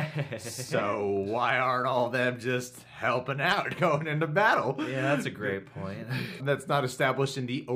so why aren't all them just helping out going into battle? Yeah, that's a great point. that's not established in the